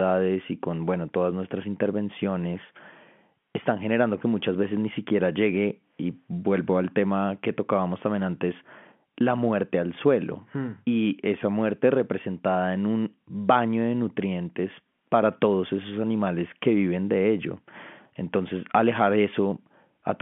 ciudades y con, bueno, todas nuestras intervenciones están generando que muchas veces ni siquiera llegue y vuelvo al tema que tocábamos también antes, la muerte al suelo hmm. y esa muerte representada en un baño de nutrientes para todos esos animales que viven de ello. Entonces, alejar eso a